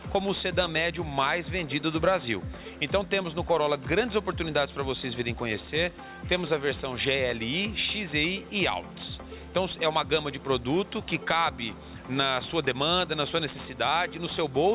como o sedã médio mais vendido do Brasil. Então temos no Corolla grandes oportunidades para vocês virem conhecer. Temos a versão GLI, XEI e Altis. Então é uma gama de produto que cabe na sua demanda, na sua necessidade, no seu bolso